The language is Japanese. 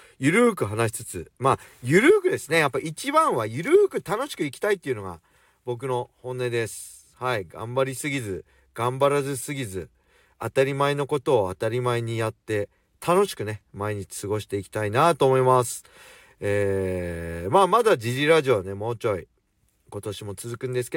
ゆるーく話しつつ、まあ、ゆるーくですね。やっぱ一番はゆるーく楽しく生きたいっていうのが僕の本音です。はい。頑張りすぎず、頑張らずすぎず、当たり前のことを当たり前にやって、楽しくね、毎日過ごしていきたいなと思います。えー、まあ、まだジジラジオね、もうちょい、今年も続くんですけ